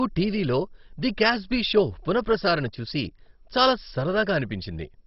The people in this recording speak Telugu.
టీవీలో "ది కాస్బీ షో" పునఃప్రసారణ చూసి చాలా సరదాగా అనిపించింది.